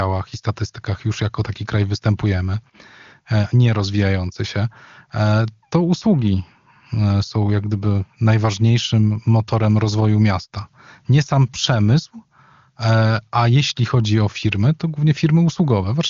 podziałach i statystykach już jako taki kraj występujemy, e, nie rozwijający się, to usługi są jak gdyby najważniejszym motorem rozwoju miasta. Nie sam przemysł, a jeśli chodzi o firmy, to głównie firmy usługowe.